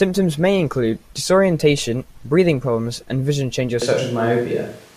Symptoms may include disorientation, breathing problems, and vision changes such as myopia.